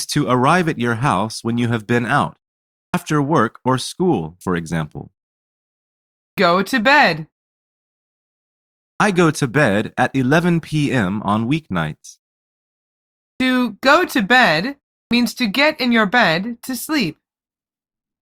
to arrive at your house when you have been out, after work or school, for example. Go to bed. I go to bed at 11 p.m. on weeknights. To go to bed means to get in your bed to sleep.